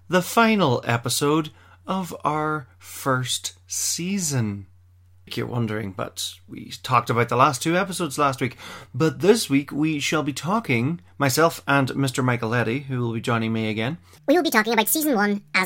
the final episode of our first season you're wondering, but we talked about the last two episodes last week. But this week we shall be talking, myself and Mr. Michael Eddy, who will be joining me again, we will be talking about season one as